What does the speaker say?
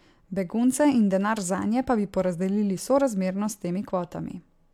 Begunce in denar zanje pa bi porazdelili sorazmerno s temi kvotami.